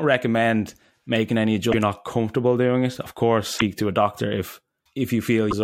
recommend making any you're not comfortable doing it, of course speak to a doctor if if you feel